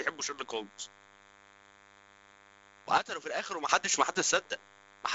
بيحبوا شيرلوك هولمز وقتلوا في الاخر ومحدش محدش صدق